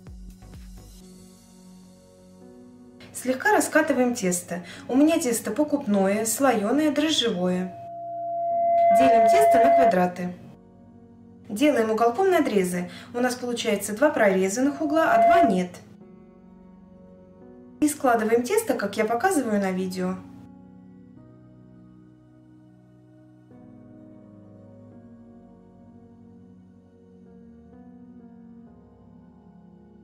Слегка раскатываем тесто. У меня тесто покупное, слоеное, дрожжевое. Делим тесто на квадраты. Делаем уголком надрезы. У нас получается два прорезанных угла, а два нет. И складываем тесто, как я показываю на видео.